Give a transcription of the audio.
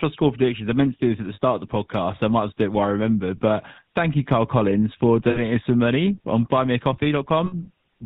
for our score predictions, I meant to do this at the start of the podcast. So I might as well do it while I remember. But thank you, Carl Collins, for donating some money on buymeacoffee.com.